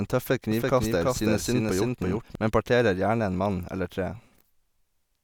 tøffe knivkaster synes synd på hjorten, men parterer gjerne en mann eller tre.